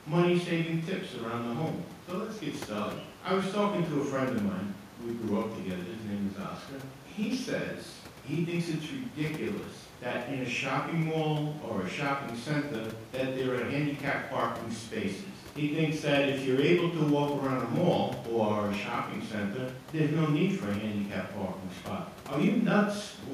money saving tips around the home. So let's get started. I was talking to a friend of mine. We grew up together. His name is Oscar. He says he thinks it's ridiculous that in a shopping mall or a shopping center that there are handicapped parking spaces. He thinks that if you're able to walk around a mall or a shopping center, there's no need for a handicapped parking spot. Are you nuts?